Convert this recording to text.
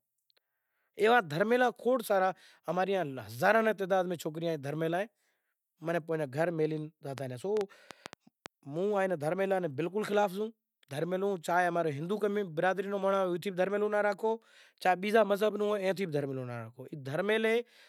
ساڑہی وارو لباس تھئی گیو شئے انیں علاوہ جیکو بھی سئے تیار تھے زانیں تیار تھے پسے زایاسیئاں، تیار تھے پسے سیڑے کوئی